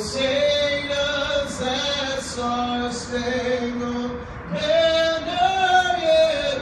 say does that star-spangled banner yet